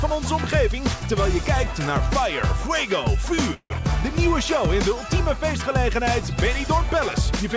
van onze omgeving. Terwijl je kijkt naar Fire, Fuego, Vuur nieuwe show in de ultieme feestgelegenheid Benidorm Palace. Je